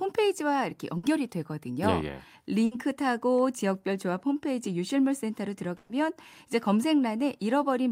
홈페이지와 이렇게 연결이 되거든요. 예예. 예. 링크 타고 지역별 조합 홈페이지 유실물 센터로 들어가면 이제 검색란에 잃어버린